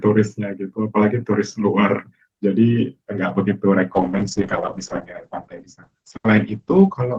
turisnya gitu apalagi turis luar jadi nggak begitu rekomend sih kalau misalnya pantai di sana. Selain itu, kalau